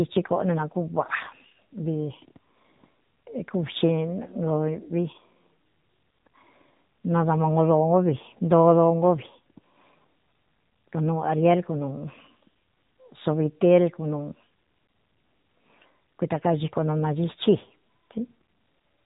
kōꞌo ne nakúꞌuvaꞌa vikuxinko vi nadama ngo doo ngó vi ntoo doo ngó vi kunuu ariel knuu sovitél knuu kuita kaa xiko na naxithí i.